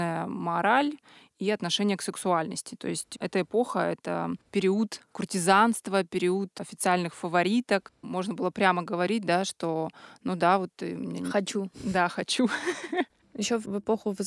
мораль и отношение к сексуальности. То есть эта эпоха — это период куртизанства, период официальных фавориток. Можно было прямо говорить, да, что ну да, вот... Хочу. Да, хочу. Еще в эпоху